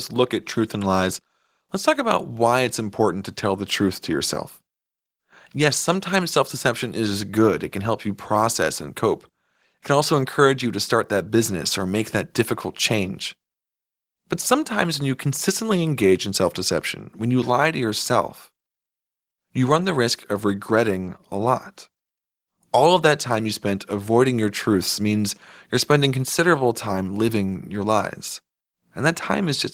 this look at truth and lies, let's talk about why it's important to tell the truth to yourself. Yes, sometimes self deception is good, it can help you process and cope. It can also encourage you to start that business or make that difficult change. But sometimes when you consistently engage in self deception, when you lie to yourself, you run the risk of regretting a lot all of that time you spent avoiding your truths means you're spending considerable time living your lies. And that time is